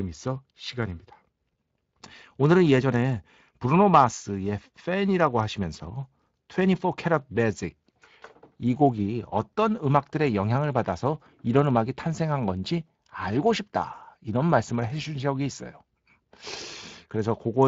재밌어 시간입니다. 오늘은 예전에 브루노 마스의 팬이라고 하시면서 24캐럿 매직 이 곡이 어떤 음악들의 영향을 받아서 이런 음악이 탄생한 건지 알고 싶다. 이런 말씀을 해주신 적이 있어요. 그래서 그거에